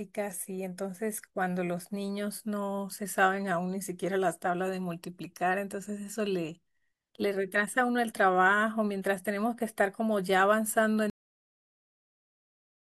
y entonces cuando los niños no se saben aún ni siquiera las tablas de multiplicar, entonces eso le Le retrasa a uno el trabajo mientras tenemos que estar como ya avanzando en